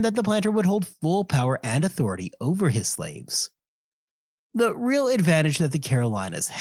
that the planter would hold full power and authority over his slaves. The real advantage that the Carolinas